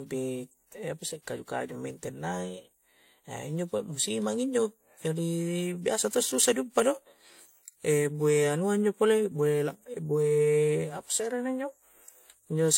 pi e' apa sih' kaju'-kaju' minteng nai', e' injo' pa'busiman injo', jadi biasa to' susah diuppa' do e' bue' anuang injo' pole', bue' la' bue' apa isse' arenna' injo' injo'